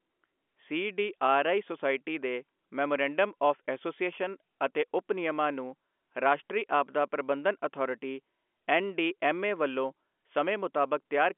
CDRI society ਦੇ memorandum of association ਅਤੇ ਉਪਨਿਯਮਾਂ ਨੂੰ ਰਾਸ਼ਟਰੀ ਆਪਦਾ ਪ੍ਰਬੰਧਨ ਅਥਾਰਟੀ ਐੱਨਡੀਐੱਮਏ ਵੱਲੋਂ ਸਮੇਂ ਮੁਤਾਬਕ ਤਿਆਰ